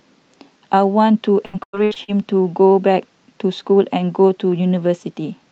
I want to encourage him to go back to school and go to university